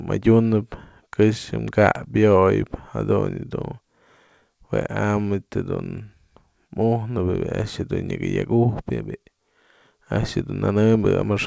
madyunëp këxë ka'ap yo'oyëp jadun yë dun, jue am manyt jadun mujnëp yë a'ax dun nyaka yak ujpyë, a'ax jadun nyanembyë amaxa'an